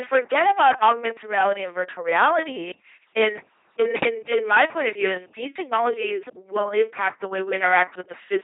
forget about augmented reality and virtual reality. And in, in, in my point of view is these technologies will impact the way we interact with the physical